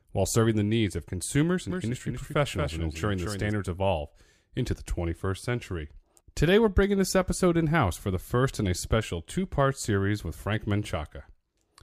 while serving the needs of consumers and industry professionals and ensuring the standards evolve into the 21st century. Today, we're bringing this episode in house for the first in a special two part series with Frank Menchaca.